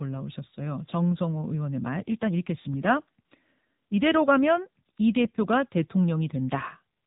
골라오셨어요. 정성호 의원의 말 일단 읽겠습니다. 이대로 가면 이 대표가 대통령이 된다.